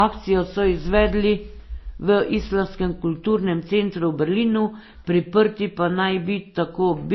Akcijo so izvedli v islamskem kulturnem centru v Berlinu, priprti pa naj bi, tako